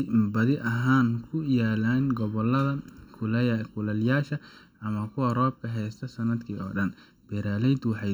badi ahaan ku yaalliin gobollada kulaalayaasha ama kuwa roobka heysta sannadka oo dhan. Beeraleydu waxay